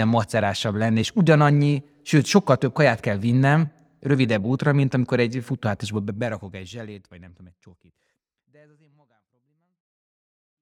macerásabb lenne, és ugyanannyi, sőt, sokkal több kaját kell vinnem, rövidebb útra, mint amikor egy futóhátásból berakok egy zselét, vagy nem tudom, egy csokit. De ez az én magán problémám.